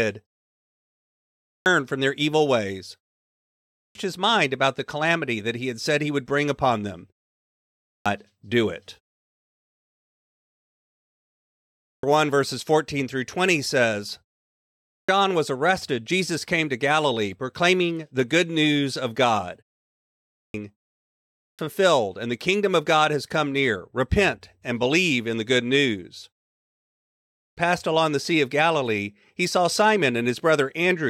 did, turned from their evil ways, his mind about the calamity that he had said he would bring upon them, not do it. 1 verses 14 through 20 says, John was arrested, Jesus came to Galilee proclaiming the good news of God saying, fulfilled and the kingdom of God has come near. Repent and believe in the good news. passed along the Sea of Galilee, he saw Simon and his brother Andrew